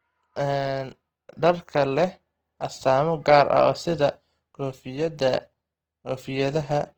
dharka leh astaamo gaar ah sida koofiyadaha,